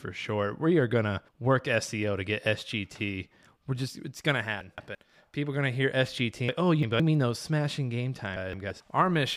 for short. We are going to work SEO to get SGT. We're just, it's going to happen. People are going to hear SGT and be like, oh, you mean those Smashing Game Time guys. Our mission,